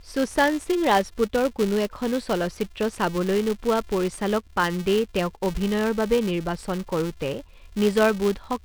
সুশান্ত সিং ৰাজপুতৰ কোনো এখনো চলচ্চিত্ৰ চাবলৈ নোপোৱা পৰিচালক পাণ্ডেই তেওঁক অভিনয়ৰ বাবে নিৰ্বাচন কৰোঁতে নিজৰ বোধশক্তি